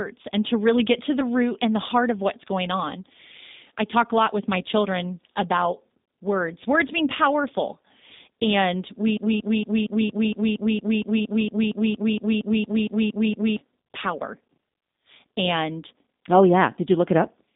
hurts, and to really get to the root and the heart of what's going on. I talk a lot with my children about words, words being powerful. And we power. And oh, yeah. Did you look it up?